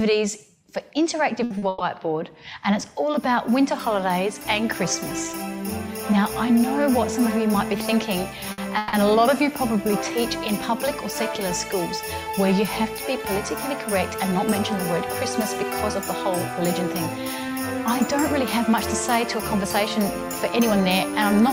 activities for interactive whiteboard, and it's all about winter holidays and Christmas. Now, I know what some of you might be thinking, and a lot of you probably teach in public or secular schools where you have to be politically correct and not mention the word Christmas because of the whole religion thing. I don't really have much to say to a conversation for anyone there, and I'm not